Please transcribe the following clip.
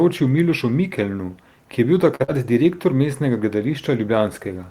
izročil Milošu Mikelnu, ki je bil takrat direktor Mestnega gledališča ljubljanskega.